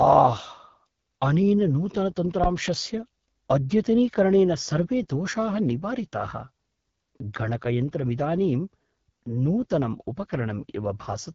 आह्, अनेन नूतनतन्त्रांशस्य अद्यतनीकरणेन सर्वे दोषाः निवारिताः। गणकयन्त्रमिदानीं नूतनं उपकरणम् इव भासते!